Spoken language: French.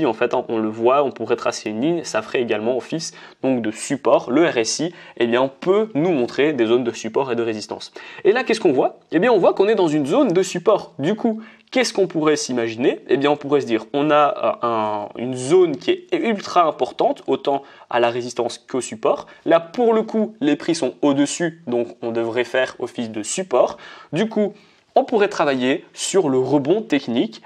En fait, hein. on le voit, on pourrait tracer une ligne, ça ferait également office donc de support. Le RSI, eh bien, peut nous montrer des zones de support et de résistance. Et là, qu'est-ce qu'on voit Eh bien, on voit qu'on est dans une zone de support. Du coup, Qu'est-ce qu'on pourrait s'imaginer Eh bien, on pourrait se dire, on a euh, une zone qui est ultra importante, autant à la résistance qu'au support. Là, pour le coup, les prix sont au-dessus, donc on devrait faire office de support. Du coup, on pourrait travailler sur le rebond technique